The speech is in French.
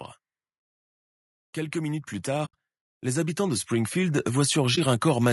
Quelques minutes plus tard, les habitants de Springfield voient surgir un corps